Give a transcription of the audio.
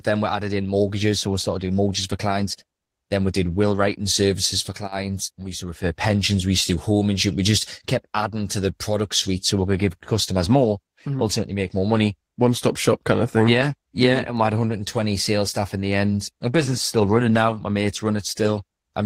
Then we added in mortgages, so we started doing mortgages for clients. Then we did will writing services for clients. We used to refer pensions. We used to do home insurance. We just kept adding to the product suite so we could give customers more, mm-hmm. ultimately make more money. One stop shop kind of thing. Yeah. Yeah, and we had 120 sales staff in the end. My business is still running now. My mates run it still. I'm